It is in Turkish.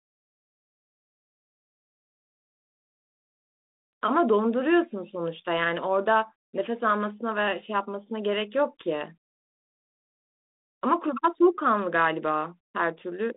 Ama donduruyorsun sonuçta yani orada nefes almasına ve şey yapmasına gerek yok ki. Ama kurbağa soğukkanlı galiba her türlü.